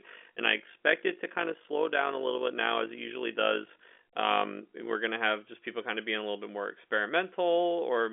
and I expect it to kind of slow down a little bit now, as it usually does um, we're going to have just people kind of being a little bit more experimental or